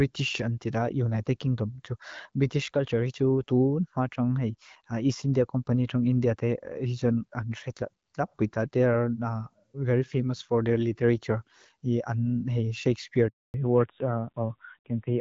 Britishantida United Kingdom. UK people or British, Britishantida United Kingdom. British culture hitu tu maa trung hei, British culture hitu tu maa trung hei, East India Company trung India te isan and setlapuita, East India Company trung India te isan and setlapuita, they are very famous for their literature. they are very famous for their literature. I an hei words, I an hei Shakespeare te words,